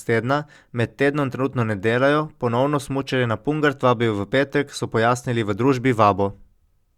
tedna, med tednom trenutno ne delajo, ponovno smučarje na Pungart vabijo v petek, so pojasnili v družbi Vabo.